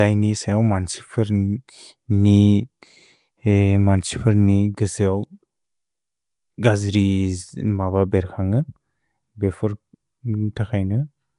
मन्छिफर्न् गज्रि माब बेर्कन्ग। भे फर्के, त्सैकि ज्इ नि,